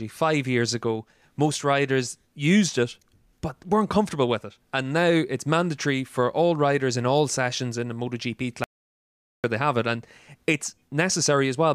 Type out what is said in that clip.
Five years ago, most riders used it but we're uncomfortable with it. And now it's mandatory for all riders in all sessions in the MotoGP class they have it. And it's necessary as well